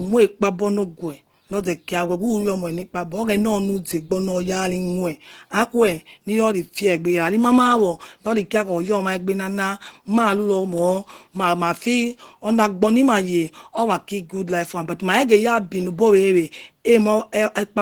agbpabo loghue loze khai oghena ulu zebe so olo yari khue aikhue yocifiegbe khaci mama wo oryomaigbe nana mai, ai yo moi mama feel ola'agbo lima ye orkici good life yama maghe sho bo we